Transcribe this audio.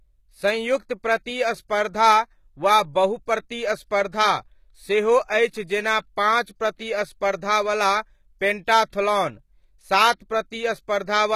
संयुक्त प्रतिस्पर्धा' वा 'बहु प्रतिस्पर्धा ' सेहो अछि जेना पाँच प्रतिस्पर्धावला पेण्टाथलॉन, सात प्रतिस्पर्धावला